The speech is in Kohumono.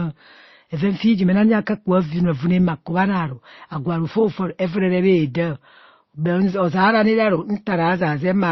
bhoven fi jumene ka ku bha vune avune ma kuma na ru, agwo hovo aro aru evurere bha adạạ, ozeara ni ra ru nta ra zaze